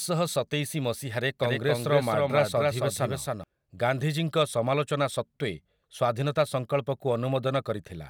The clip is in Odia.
ଉଣେଇଶଶହସତେଇଶି ମସିହାରେ କଂଗ୍ରେସ୍ର ମାଡ୍ରାସ୍ ଅଧିବେଶନ ଗାନ୍ଧୀଜୀଙ୍କ ସମାଲୋଚନା ସତ୍ତ୍ୱେ ସ୍ୱାଧୀନତା ସଂକଳ୍ପକୁ ଅନୁମୋଦନ କରିଥିଲା ।